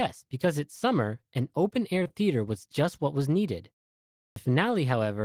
Yes, because it's summer, an open air theater was just what was needed. The finale, however,